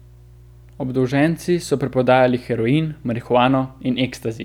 Obdolženci so preprodajali heroin, marihuano in ekstazi.